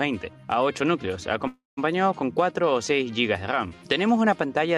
a 8 núcleos, acompañado con 4 o 6 GB de RAM. Tenemos una pantalla